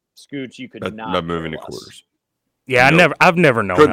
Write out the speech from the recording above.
Scooch, you could that, not. Not moving to quarters. Yeah, nope. I never, I've never known Couldn't. how